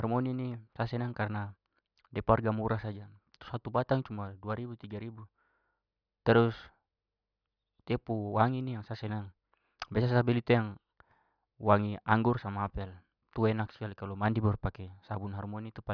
harmony ni sa senang karena da pu harga murah saja. Satu batang cuma dua ribu tiga ribu. Terus dia pu wangi ni yang sa senang. Biasa sa beli itu yang wangi anggur sama apel. Itu enak sekali kalau mandi baru pakai sabun harmony itu